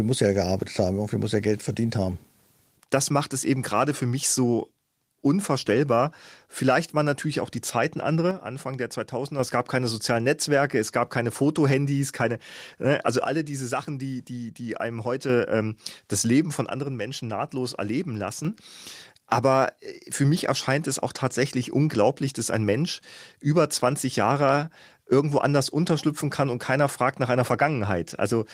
muss sie ja gearbeitet haben, irgendwie muss sie ja Geld verdient haben das macht es eben gerade für mich so unvorstellbar. Vielleicht waren natürlich auch die Zeiten andere. Anfang der 2000er, es gab keine sozialen Netzwerke, es gab keine Fotohandys, keine, ne? also alle diese Sachen, die, die, die einem heute ähm, das Leben von anderen Menschen nahtlos erleben lassen. Aber äh, für mich erscheint es auch tatsächlich unglaublich, dass ein Mensch über 20 Jahre irgendwo anders unterschlüpfen kann und keiner fragt nach einer Vergangenheit. Also